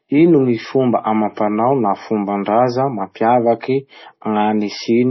Ino gny fomba amam-panao na fomban-draza mampiavaky gn'any Chine